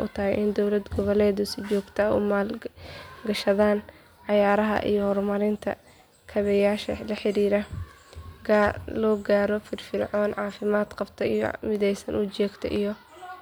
utahay in dowlad gaboled si jogta umaalgishadhan ciyaraha iyo hormarinta gabeyasha laxiriro sidhi logaaro firfir cawn iyo cafimaad qabta iyo midheysan u